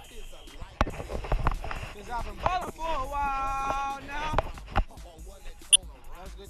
I've been balling for a while now. That's good